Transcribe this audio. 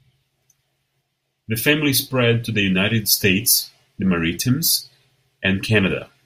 The family spread to the United States, the Maritimes and Canada.